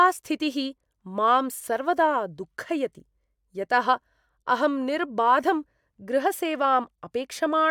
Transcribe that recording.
स्थितिः मां सर्वदा दुःखयति, यतः अहं निर्बाधं गृहसेवाम् अपेक्षमाणः